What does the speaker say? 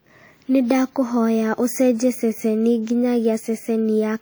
nĩ ndakũhoya ũcenjie ceceni nginyagia ceceni ya